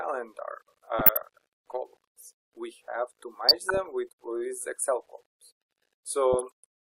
calendar uh, columns. We have to match them with, these Excel columns. So,